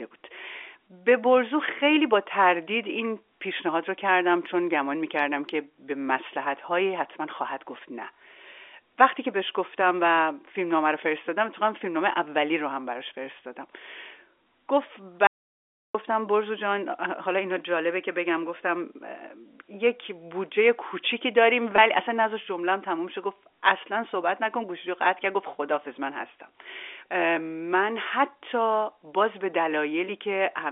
بود به برزو خیلی با تردید این پیشنهاد رو کردم چون گمان میکردم که به مسلحت هایی حتما خواهد گفت نه وقتی که بهش گفتم و فیلمنامه رو فرستادم هم فیلمنامه اولی رو هم براش فرستادم گفت بله گفتم برزو جان حالا اینو جالبه که بگم گفتم یک بودجه کوچیکی داریم ولی اصلا نذاش جملم تموم شد گفت اصلا صحبت نکن گوشی رو قطع کرد گفت خدافز من هستم من حتی باز به دلایلی که همه